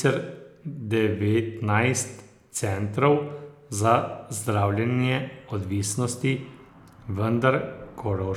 devetnajst centrov za zdravljenje odvisnosti, vendar Koroška